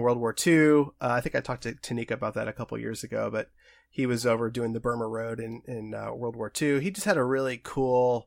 World War II. Uh, I think I talked to Tanika about that a couple years ago, but he was over doing the Burma Road in in uh, World War II. He just had a really cool